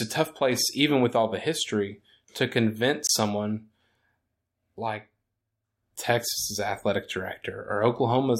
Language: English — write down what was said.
a tough place even with all the history to convince someone like Texas's athletic director or Oklahoma's,